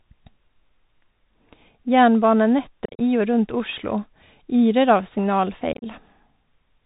Jernbanenettet i og rundt Oslo yrer av signalfeil.